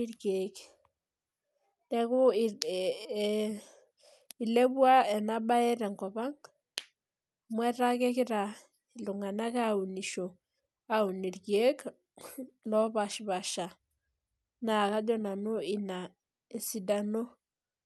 irkeek. Neeku ilepua enabae tenkop ang', amu etaa kekita iltung'anak aunisho aun irkeek, lopashipaasha. Naa kajo nanu ina esidano.